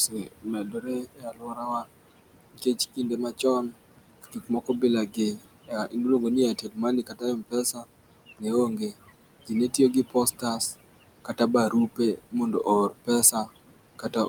ose medre e aluorawa nikech ekinde machon, gik moko bilani miluongo ni airtel money kata m-pesa neonge. Ji netiyo gi posta kata barupe mondo oor pesa kata